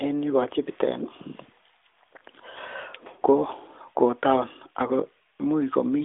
en yekochibiten ko kotaon ak ko imuch komii